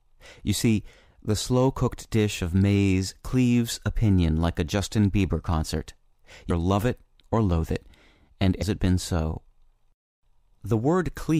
You see, the slow cooked dish of maize cleaves opinion like a Justin Bieber concert. love it or loathe it, and has it been so. The word cleave